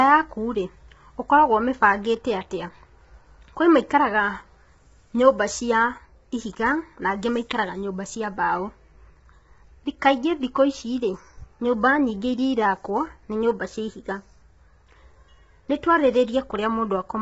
yaku rī ūkoraguo ūmībangīte atīa? Kwī maikaraga nyūmba cia ihiga na angī maikaraga nyūmba cia mbao. Kaingī thikū ici rīī nyūmba nyingī irīa irakwo nī nyūmba cia ihiga. Nī tūarīrīrie kūrīa mūndū